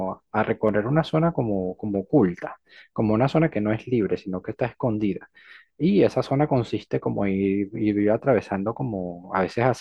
a recorrer una zona como, como oculta, como una zona que no es libre, sino que está escondida. Y esa zona consiste como ir, ir atravesando como a veces